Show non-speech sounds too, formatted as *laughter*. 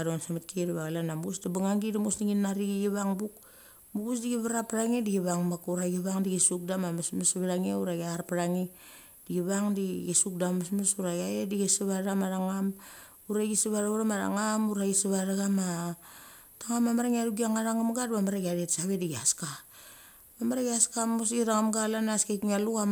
chon semitki deve chlan ngia muchaves de banungi de ngi nari chi vang buk, muchaves de chi verup becha nge de chi vang mek ura chi vang de chi suk de ma mesmes seva nge ura char patha nge. Chi vang de suk dei mesmes ura cha thet de chiseva thama thangom ura *hesitation* *unintelligible* mamar cha ngia chu da cha thangamga de marmar cha thet save de chaseka. Mamar cha chaseka *unintelligible* ngi lucha cha